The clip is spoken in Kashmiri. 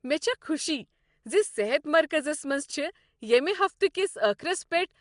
مےٚ چھےٚ خوشی ز صحت مرکزس منٛز چھ ییٚمہ ہفتہٕ کس ٲخرس پیٹھ